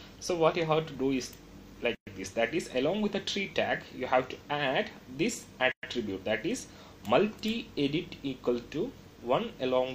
so what you have to do is like this that is along with the tree tag you have to add this attribute that is multi edit equal to 1 along